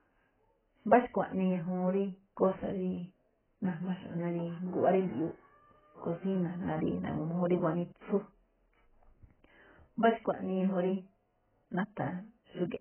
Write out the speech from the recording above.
Mbá xkuaꞌnii ñajuun rí kósa̱ rí najmaxo̱ꞌ ná guꞌwá rí mbiꞌyuu kosína̱, ná rí na̱gu̱ma mújúun ri ganitsu. Mbá xkuaꞌnii ñajuun rí na̱tha̱n xúge̱ꞌ.